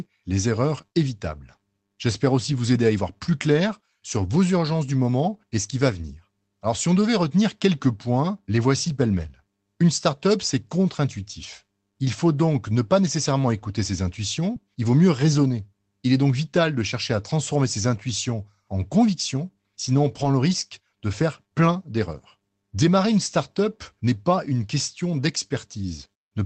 les erreurs évitables. J'espère aussi vous aider à y voir plus clair sur vos urgences du moment et ce qui va venir. Alors si on devait retenir quelques points, les voici pêle-mêle. Une start-up, c'est contre-intuitif. Il faut donc ne pas nécessairement écouter ses intuitions, il vaut mieux raisonner. Il est donc vital de chercher à transformer ses intuitions en convictions, sinon on prend le risque de faire plein d'erreurs. Démarrer une start-up n'est pas une question d'expertise. Ne